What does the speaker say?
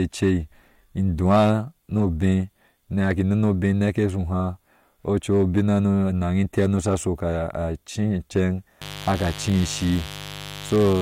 cei in dua nu obɛɛ ni haki nene obɛɛ in neke sho ohaah ocu obin hano anaŋ eti hano sha shok a cii iceŋ haka cii shii so